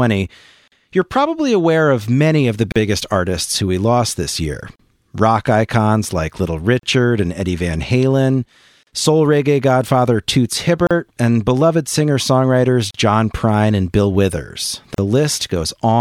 you're probably aware of many of the biggest artists who we lost this year. Rock icons like Little Richard and Eddie Van Halen soul reggae godfather Toots Hibbert, and beloved singer songwriters John Prine and Bill Withers. The list goes